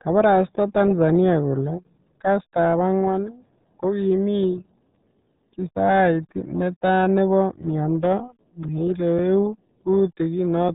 Kabarasta Tanzania kole kastab angwan kokimii kisait netaa nebo miondo neirogu kutik noton